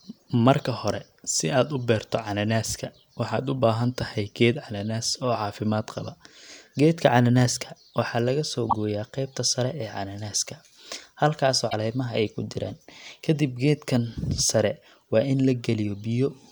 Marka hore, si aad u beerto cananaaska, waxaad u baahan tahay geed cananaas oo caafimaad qaba. Geedka cananaaska waxaa laga soo gooyaa qaybta sare ee cananaaska, halkaasoo caleemaha ay ku jiraan. Kadib, geedkan sare waa in la geliyo biyo